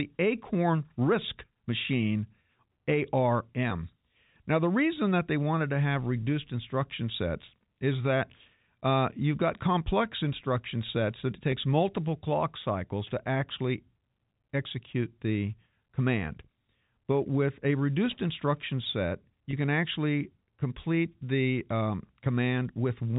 the Acorn RISC machine, ARM. Now, the reason that they wanted to have reduced instruction sets is that uh, you've got complex instruction sets that it takes multiple clock cycles to actually execute the command. But with a reduced instruction set, you can actually complete the um, command with